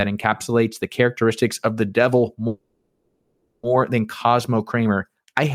that encapsulates the characteristics of the devil more than Cosmo Kramer. I